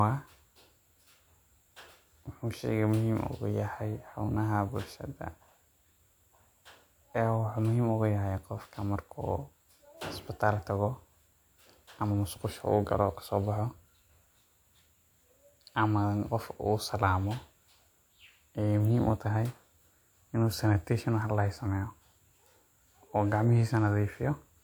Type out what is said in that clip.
Wuxuu muhiim ugu yahay qofka markuu isbitaal tago ama musqusha ugalo kasoo boxo ama qof usalaamo ayeey muhiim utahay inuu sanitation wax ladahaayo usameeyo oo gacmihiisa unadhiifiyo